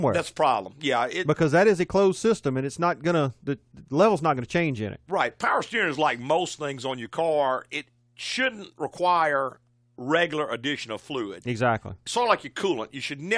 That's a problem. Yeah, it, because that is a closed system, and it's not gonna the level's not gonna change in it. Right. Power steering is like most things on your car. It shouldn't require regular addition of fluid. Exactly. Sort of like your coolant. You should